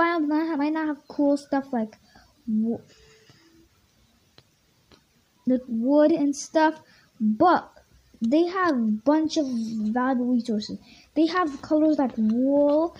biome not have, might not have cool stuff like like wood and stuff, but they have bunch of valuable resources. They have colors like wool.